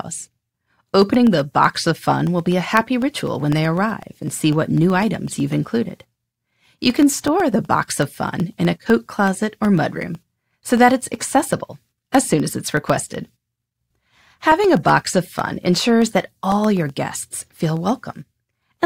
house. Opening the box of fun will be a happy ritual when they arrive and see what new items you've included. You can store the box of fun in a coat closet or mudroom so that it's accessible as soon as it's requested. Having a box of fun ensures that all your guests feel welcome